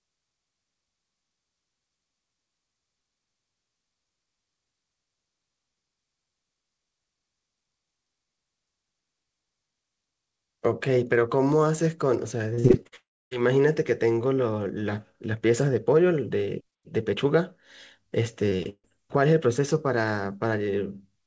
Ok, pero ¿cómo haces con, o sea, es decir, imagínate que tengo lo- la- las piezas de pollo, de, de pechuga, este, ¿cuál es el proceso para, para,